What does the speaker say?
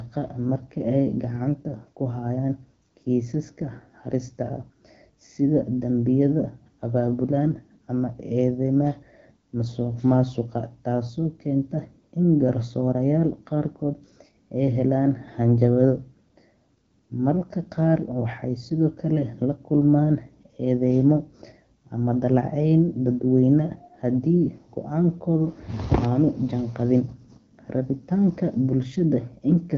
amarka haayan keesya weyn, taas oo keenta inaay helaan hanjabaad.